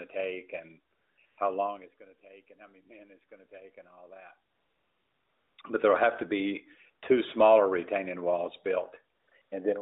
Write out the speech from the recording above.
to take and how long it's going to take and how many men it's going to take and all that. But there'll have to be two smaller retaining walls built. And then